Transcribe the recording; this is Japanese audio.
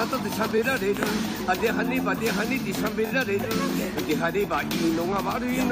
とで喋られるあではねば出はねで喋られる出はればいいのが悪いの